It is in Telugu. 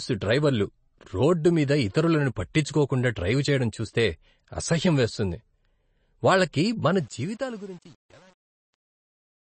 బస్సు డ్రైవర్లు రోడ్డు మీద ఇతరులని పట్టించుకోకుండా డ్రైవ్ చేయడం చూస్తే అసహ్యం వేస్తుంది. వాళ్ళకి మన జీవితాల గురించి ఎలాంటి శ్రద్ధ లేదనిపిస్తుంది.